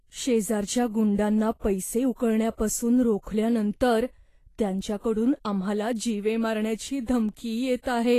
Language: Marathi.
शेजारच्या गुंडांना पैसे उकळण्यापासून रोखल्यानंतर त्यांच्याकडून आम्हाला जीवे मारण्याची धमकी येत आहे.